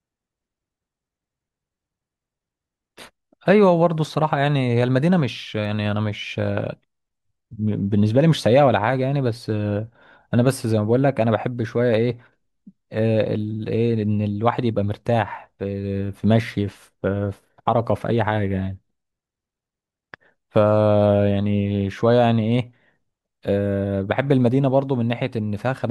ايوه برضه الصراحه يعني هي المدينه مش يعني انا مش م- بالنسبه لي مش سيئه ولا حاجه يعني بس آه، انا بس زي ما بقول لك انا بحب شويه ايه آه، ال- ايه ان الواحد يبقى مرتاح في في مشي في في حركه في اي حاجه يعني ف يعني شويه يعني ايه آه، بحب المدينه برضو من ناحيه ان فيها